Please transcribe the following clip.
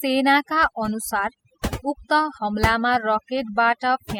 सेनाका अनुसार उक्त हमलामा रकेटबाट